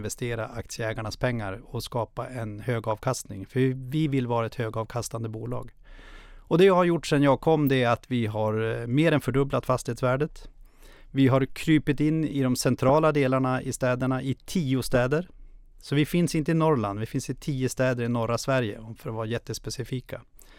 investera aktieägarnas pengar och skapa en hög avkastning. För vi vill vara ett högavkastande bolag. Och det jag har gjort sedan jag kom det är att vi har eh, mer än fördubblat fastighetsvärdet. Vi har krypit in i de centrala delarna i städerna i tio städer. Så vi finns inte i Norrland, vi finns i tio städer i norra Sverige för att vara jättespecifika.